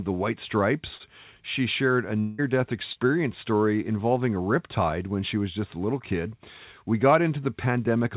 the White Stripes. She shared a near death experience story involving a riptide when she was just a little kid. We got into the pandemic a